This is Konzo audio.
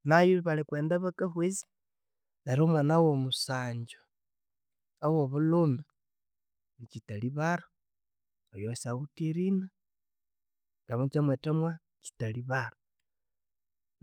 nayo balhikuwenda bakawizya neryo omwana wumusagyu owobulhume kithalibara oyo syawithe erina ngamathemwathamwa kithalibara